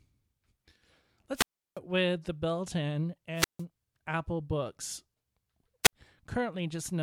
Let's with the built in and Apple Books currently just